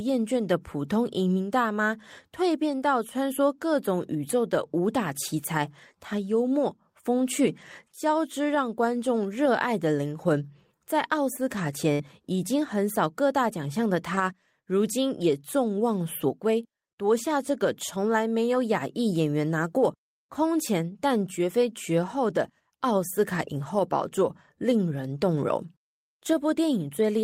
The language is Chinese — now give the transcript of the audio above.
厌倦的普通移民大妈，蜕变到穿梭各种宇宙的武打奇才。她幽默风趣，交织让观众热爱的灵魂。在奥斯卡前已经横扫各大奖项的她，如今也众望所归，夺下这个从来没有亚裔演员拿过。空前但绝非绝后的奥斯卡影后宝座令人动容。这部电影最厉